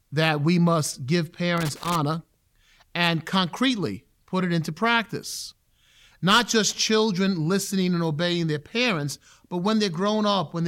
that we must give parents honor and concretely put it into practice. Not just children listening and obeying their parents, but when they're grown up, when